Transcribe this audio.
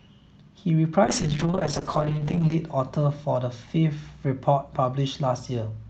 he reprised his role as a coordinating lead author for the fifth report published last year